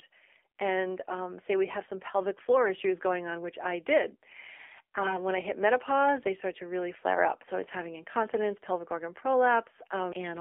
and um, say we have some pelvic floor issues going on, which I did, um, when I hit menopause, they started to really flare up. So I was having incontinence, pelvic organ prolapse, um, and